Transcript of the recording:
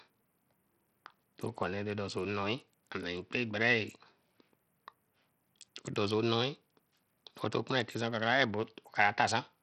teh do so noor do so noor kra abo ah ta san